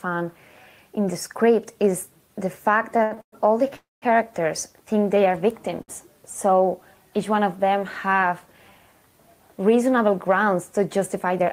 found in the script is the fact that all the characters think they are victims. So each one of them have reasonable grounds to justify their